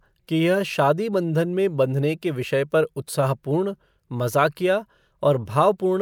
कि यह शादी बंधन में बँधने के विषय पर उत्साहपूर्ण, मज़ाक़िया और भावपूर्ण